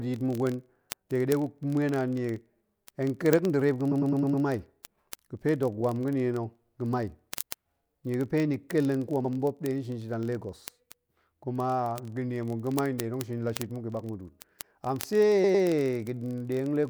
yit gwen de ɗegu muen ammuk ɗie hen kerrek nda̱ reep ga̱mai, ga̱pe dok gwam ga̱ni na̱ ga̱mai, nnie ga̱pe ni kelleng kwamɓop nɗe tong shinshit a lagos, kuma ga̱nie muk ga̱mai nɗe tong shin la shit muk a ɓak mudu'ut, hamtsee ganɗe